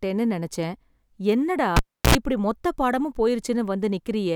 மாட்டேன்னு நினச்சேன், என்னடா இப்படி மொத்த பாடமும் போயிருச்சுன்னு வந்து நிக்கிறயே.